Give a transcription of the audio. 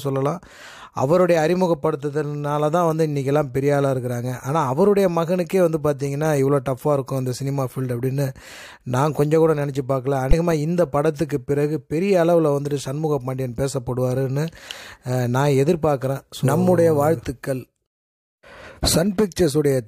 சொல்லலாம் அவருடைய அறிமுகப்படுத்துதல்னால தான் வந்து இன்றைக்கெல்லாம் பெரிய ஆளாக இருக்கிறாங்க ஆனால் அவருடைய மகனுக்கே வந்து பார்த்திங்கன்னா இவ்வளோ டஃப்பாக இருக்கும் இந்த சினிமா ஃபீல்டு அப்படின்னு நான் கொஞ்சம் கூட நினச்சி பார்க்கல அநேகமாக இந்த படத்துக்கு பிறகு பெரிய அளவில் வந்துட்டு சண்முக பாண்டியன் பேசப்படுவாருன்னு நான் எதிர்பார்க்குறேன் நம்முடைய வாழ்த்துக்கள் சன் பிக்சர்ஸுடைய